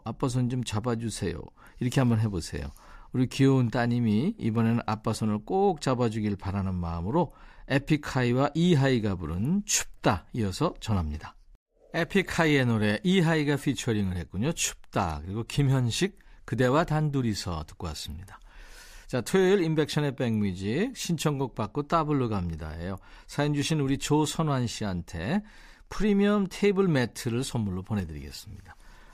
아빠 손 좀 잡아주세요. 이렇게 한번 해보세요. 우리 귀여운 따님이 이번에는 아빠 손을 꼭 잡아주길 바라는 마음으로 에픽하이와 이하이가 부른 춥다 이어서 전합니다. 에픽하이의 노래 이하이가 피처링을 했군요. 춥다 그리고 김현식 그대와 단둘이서 듣고 왔습니다. 자, 토요일 인백션의 백뮤직 신청곡 받고 따블로 갑니다예요. 사연 주신 우리 조선환 씨한테 프리미엄 테이블 매트를 선물로 보내드리겠습니다.